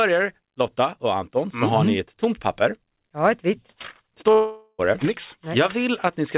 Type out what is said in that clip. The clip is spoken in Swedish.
er, Lotta och Anton, så mm. har mhm. ni ett tomt papper. Ja, ett vitt. Står det? Nix. Jag vill att ni ska